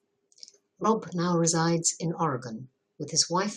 Robb now resides in Oregon, with his wife